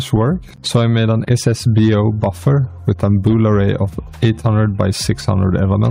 work, so I made an SSBO buffer with a bool array of 800 by 600 elements